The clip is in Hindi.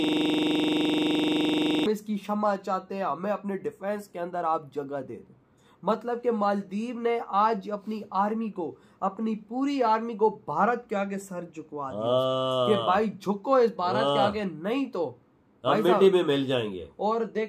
इसकी क्षमा चाहते हैं हमें अपने डिफेंस के अंदर आप जगह दे दो मतलब कि मालदीव ने आज अपनी आर्मी को अपनी पूरी आर्मी को भारत के आगे सर झुकवा दिया हाँ। कि भाई झुको इस भारत के हाँ। आगे नहीं तो अमेठी में मिल जाएंगे और